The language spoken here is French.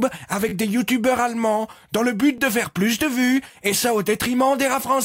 avec des youtubeurs allemands dans le but de faire plus de vues, et ça au détriment des rats